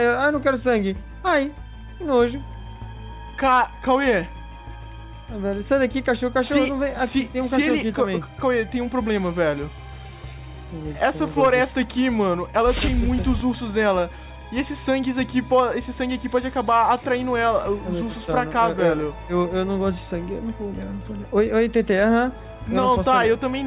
eu... ai, não quero sangue. Ai, que nojo. Ca... Cauê! Ah, velho, sai daqui, cachorro, cachorro, se, não vem. Aqui, se, tem um cachorro ele... aqui também. Cauê, tem um problema, velho. Essa floresta aqui, mano, ela tem muitos ursos nela. E esse sangue aqui, esse sangue aqui pode acabar atraindo ela, os ursos tá, pra cá, velho. Eu, eu não gosto de sangue, eu não vou olhar, não vou olhar. Oi, oi, TT, aham. Não, não tá, eu também